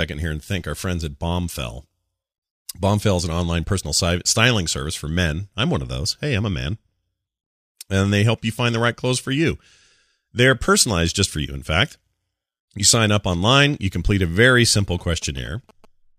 second here and thank our friends at Bombfell. Bombfell is an online personal styling service for men. I'm one of those. Hey, I'm a man. And they help you find the right clothes for you. They're personalized just for you, in fact. You sign up online, you complete a very simple questionnaire.